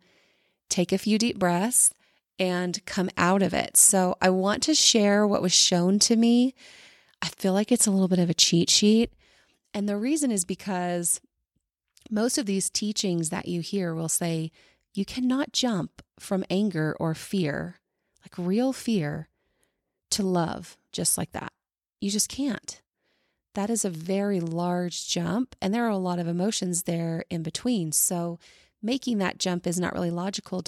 take a few deep breaths and come out of it. So I want to share what was shown to me. I feel like it's a little bit of a cheat sheet. And the reason is because most of these teachings that you hear will say, you cannot jump from anger or fear, like real fear, to love just like that. You just can't. That is a very large jump, and there are a lot of emotions there in between. So, making that jump is not really logical,